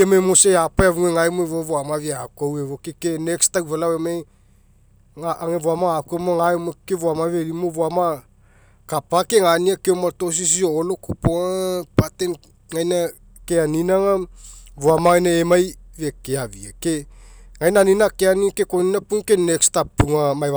emai gamo isa eapae afugai gamo efua teama feakoava efua ke next aufalao emai ega ega foama gakoava eoma gaeama foama felili mo foama kapa kegania keema tosisi o'olo kopoga aga button gaina keanina aga foanua gaina emai feke afia ke gaina